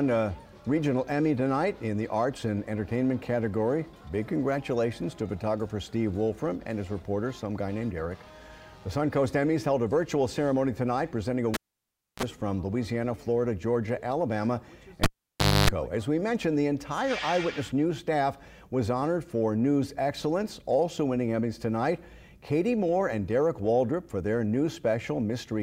a regional Emmy tonight in the arts and entertainment category. Big congratulations to photographer Steve Wolfram and his reporter, some guy named Eric. The Suncoast Emmys held a virtual ceremony tonight, presenting winners from Louisiana, Florida, Georgia, Alabama, and Rico. As we mentioned, the entire Eyewitness News staff was honored for news excellence, also winning Emmys tonight. Katie Moore and Derek Waldrop for their new special, Mystery